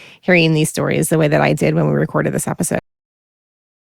hearing these stories the way that I did when we recorded this episode. think